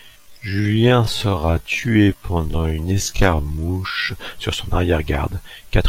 Julien sera tué pendant une escarmouche sur son arrière-garde, quatre